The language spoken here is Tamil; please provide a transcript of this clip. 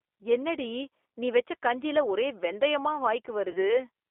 என்னடி, நீ வெச்ச கஞ்சில ஒரே வெந்தயமா வாய்க்கு வருது?